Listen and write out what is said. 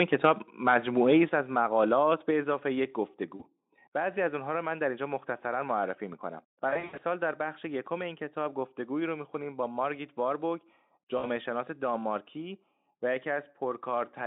این کتاب مجموعه ای از مقالات به اضافه یک گفتگو بعضی از اونها رو من در اینجا مختصرا معرفی میکنم برای مثال در بخش یکم این کتاب گفتگویی رو میخونیم با مارگیت واربوگ جامعه شناس دانمارکی و یکی از پرکارترین